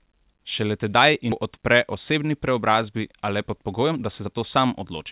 Šele tedaj in odpre osebni preobrazbi a le pod pogojem, da se za to sam odloči.